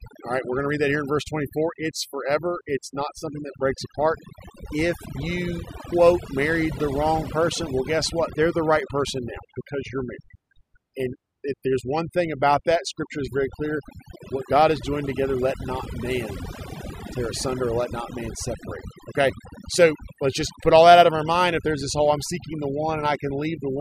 All right, we're going to read that here in verse 24. It's forever. It's not something that breaks apart. If you, quote, married the wrong person, well, guess what? They're the right person now because you're married. And if there's one thing about that, scripture is very clear. What God has joined together, let not man tear asunder or let not man separate. Okay, so let's just put all that out of our mind. If there's this whole I'm seeking the one and I can leave the one